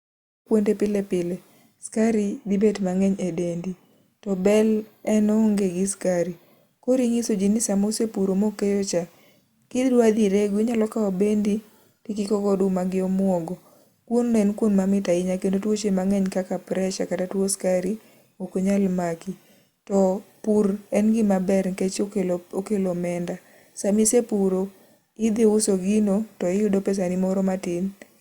kichamokunde pile pile to sukari dhi bet mang'eny edendi. Koro inyisoji ni sama osepuro ma osekeyocha, kidwa dhi rego inyalo kawo bendi to ikiko gi oduma gi omuogo. Kuon no en kuon mamit ahinya kendo tuoch emang'eny kaka presa kata tuo sikariok nyal maki. Pur en gima ber nikech kelo omenda. Sama isepuro idhi uso gino to iyudo pesani oro matin